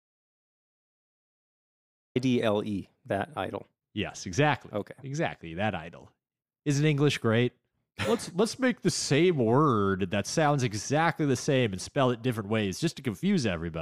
D L E, that idle. Yes, exactly. Okay. Exactly. That idle. Isn't English great? let's let's make the same word that sounds exactly the same and spell it different ways just to confuse everybody.